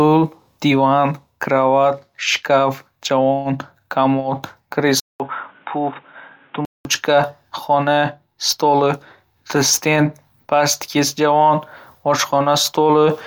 stul, divan, karavot, shkaf, javon, komod, kreslo, puf, tumbuchka, xona stoli, stend, pastki javon, oshxona stoli,